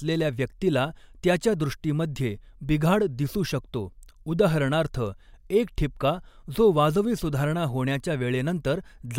असलेल्या व्यक्तीला त्याच्या दृष्टीमध्ये बिघाड दिसू शकतो, उदाहरणार्थ, एक ठिपका जो वाजवी सुधारणा होण्याच्या वेळेनंतर